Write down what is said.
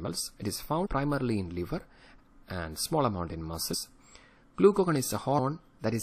animals. It is found primarily in liver and small amount in muscles. Glucagon is a hormone that is